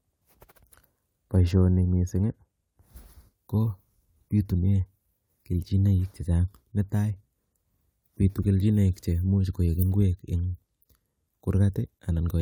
Boishoni en missing I,,ko bitunen kelchinoik chechang, netai kobiitu kelchinoik cheimuch koik ingwek en kurgat anan KO